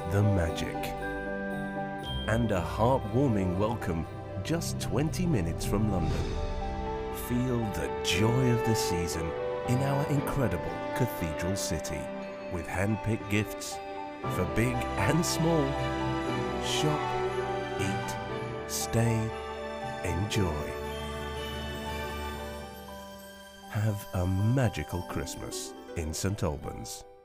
the magic. And a heartwarming welcome just 20 minutes from London. Feel the joy of the season in our incredible cathedral city with hand-picked gifts for big and small. Shop, eat, stay, enjoy. Have a magical Christmas in St Albans.